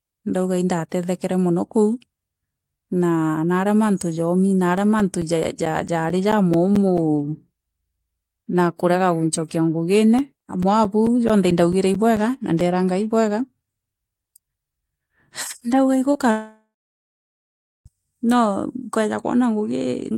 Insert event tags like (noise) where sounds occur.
ndauga indatethe kere mono kou na naria mantu joomi naria mantu jari jamaumu na kureya guncookia ngugine amwe a bau janthe indeerira ngai ibwega (noise) ndauga igukare no keya koona ngugi